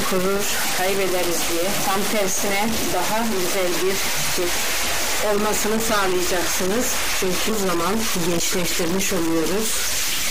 kurur kaybederiz diye. Tam tersine daha güzel bir çiçek olmasını sağlayacaksınız. Çünkü zaman gençleştirmiş oluyoruz.